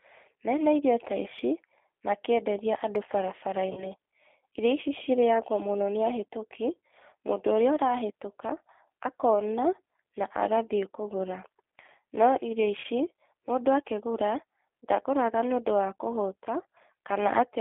mena irio ta ici makĩenderia andũ barabara-inĩ. Irio ici cirĩagwo mũno nĩ ahĩtũki mũndũ ũrĩa ũrahĩtũka akona na agathiĩ kũgũra. No irio ici mũndũ akĩgũra ndagũraga nĩ ũndũ wa kũhũta kana atĩ